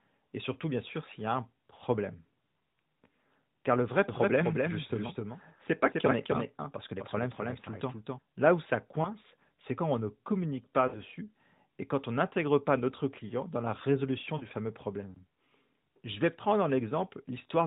et surtout bien sûr s'il y a un problème. Car le vrai problème, justement, c'est pas qu'il y en ait un, parce que les problèmes ça arrive tout le temps. Là où ça coince, c'est quand on ne communique pas dessus et quand on n'intègre pas notre client dans la résolution fameux problème. Je vais prendre en exemple l'histoire